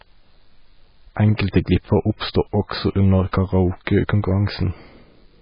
Enkelte glipper oppstod også under karaoke-konkurransen.